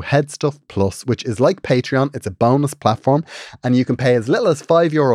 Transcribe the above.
Headstuff Plus, which is like Patreon. It's a bonus platform, and you can pay as little as five euro